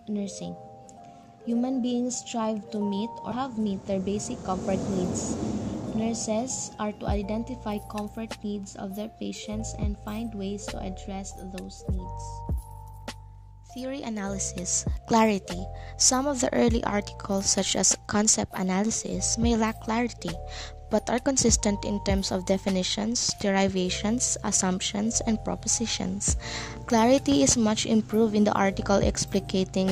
nursing. Human beings strive to meet or have meet their basic comfort needs. Nurses are to identify comfort needs of their patients and find ways to address those needs. Theory analysis, clarity. Some of the early articles, such as concept analysis, may lack clarity, but are consistent in terms of definitions, derivations, assumptions, and propositions. Clarity is much improved in the article explicating